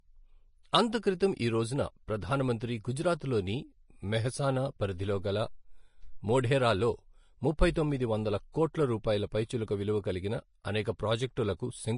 అంతక్రితం ఈ రోజున, ప్రధాన మంత్రి గుజరాత్ లోని మెహసానా పరిధిలో గల మొఢేరా లో ముప్పై తొమ్మిది వందల కోట్ల రూపాయల పైచిలుకు విలువ కలిగిన అనేక ప్రాజెక్టులకు